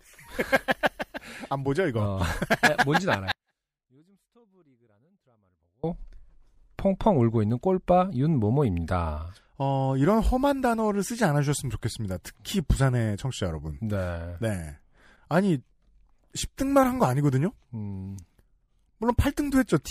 안 보죠 이거? 어, 뭔지는 알아요. 보고 펑펑 울고 있는 꼴빠 윤모모입니다. 어, 이런 험한 단어를 쓰지 않으셨으면 좋겠습니다. 특히 부산의 청취자 여러분. 네. 네. 아니, 10등만 한 거 아니거든요? 음. 물론 8등도 했죠.